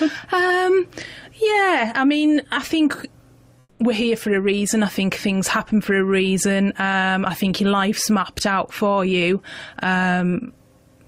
Um, yeah, I mean, I think we're here for a reason. I think things happen for a reason. Um, I think your life's mapped out for you um,